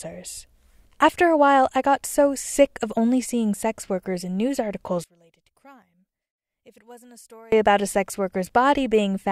officers. After a while, I got so sick of only seeing sex workers in news articles related to crime. If it wasn't a story about a sex worker's body being